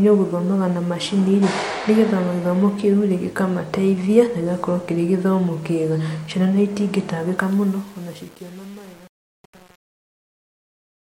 gũthomaga na macini rĩ, nĩ getha ona gĩthomo kĩu rĩ gĩkamateithia na gĩgakorwo kĩrĩ gĩthomo kĩega. Ciana ona itingĩtangĩka mũno ona cingiona mawĩra tondũ mawĩra maingĩ thikũ ici